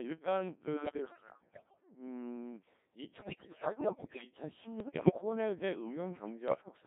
일단 그 음, 2014년부터 2016년 코넬대 응용경제학 석사